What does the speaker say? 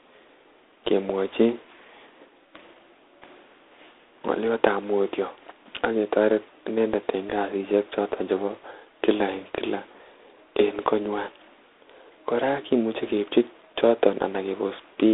komwochi ngoliotab mutyo ak ketoret inendet en kasishek choton chebo Kila en kila en konywan. Koraa kimuche keibchi choton anan kebos